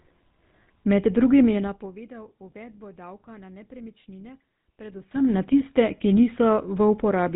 Med drugim je napovedal uvedbo davka na nepremičnine, predvsem na tiste, ki niso v uporabi.